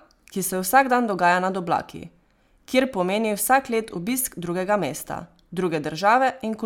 ki se vsak dan dogaja nad oblaki, kjer pomeni vsak let obisk drugega mesta, druge države in